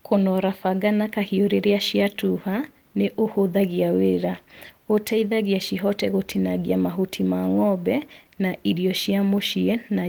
Kũnora banga na kahiũ rĩrĩa cia tuha, nĩ ũhũthagia wira, ũteithagia cihote gũtinangia mahuti ma ng'ombe na irio cia mũciĩ na